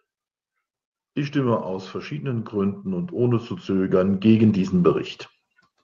Ich stimmte aus verschiedenen Gründen und ohne zu zögern gegen diesen Bericht.